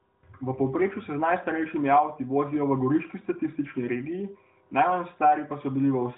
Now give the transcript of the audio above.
V povprečju se z najstarejšimi avti vozijo v goriški statistični regiji, najmanj stari pa so bili v